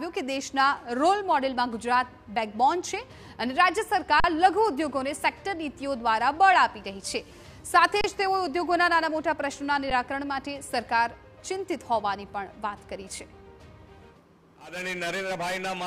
કે દેશના રોલ મોડેલમાં ગુજરાત બેકબોન છે અને રાજ્ય સરકાર લઘુ ઉદ્યોગોને સેક્ટર નીતિઓ દ્વારા બળ આપી રહી છે સાથે જ તેઓ ઉદ્યોગોના નાના મોટા પ્રશ્નોના નિરાકરણ માટે સરકાર ચિંતિત હોવાની પણ વાત કરી છે આદરણીય નરેન્દ્રભાઈના